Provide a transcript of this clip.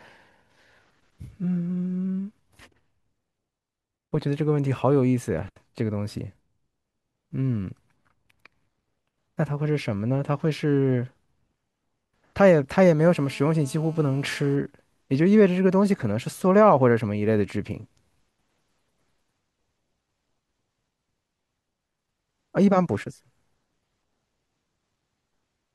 嗯，我觉得这个问题好有意思呀，这个东西。嗯，那它会是什么呢？它会是它也它也没有什么实用性，几乎不能吃，也就意味着这个东西可能是塑料或者什么一类的制品。啊，一般不是